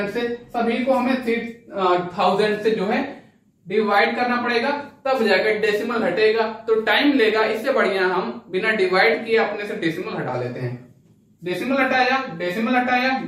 से सभी को हमें थ्री थाउजेंड से जो है डिवाइड करना पड़ेगा तब जाकर डेसिमल हटेगा तो टाइम लेगा इससे बढ़िया हम बिना डिवाइड किए अपने से डेसिमल हटा लेते हैं डेसिमल हटाया डेसिमल हटाया